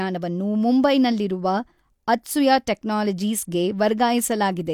ತಂತ್ರಜ್ಞಾನವನ್ನು ಮುಂಬೈನಲ್ಲಿರುವ ಅತ್ಸುಯ ಟೆಕ್ನಾಲಜೀಸ್ ಗೆ ವರ್ಗಾಯಿಸಲಾಗಿದೆ